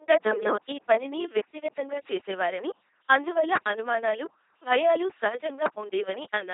గతంలొ ఈ పనిని వ్యక్తిగతంగా చేసేవారని, అందువల్ల అనుమానాలు, భయాలు సహజంగా ఉండేవని